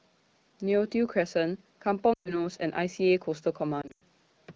Neo Tiew Crescent Kampong Eunos and I C A Coastal Command